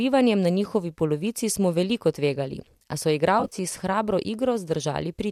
pokrivanjem na njihovi polovici smo veliko tvegali, a so igralci s hrabro igro zdržali